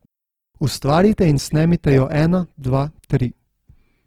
Ustvarite in snemite jo ena, dva, tri!